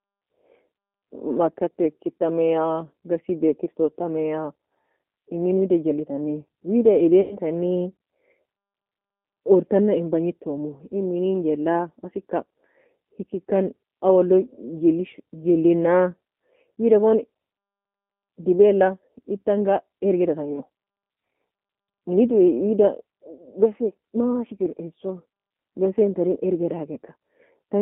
mrkuatti kitameya, ghasie kir totamya, inin wida jelli tani, wida edian tani urrtana in bagnid tomu, in minin jella asika hikikan awalog jelli sh- jellinna, wida gon dibbeala edtanga ergeda tagnu, in ede we wida ghasie mashi kir hiso ghasien tren ergidageka,